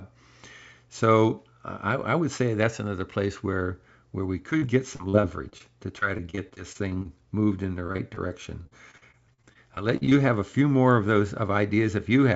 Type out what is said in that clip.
So I, I would say that's another place where where we could get some leverage to try to get this thing moved in the right direction. I'll let you have a few more of those of ideas if you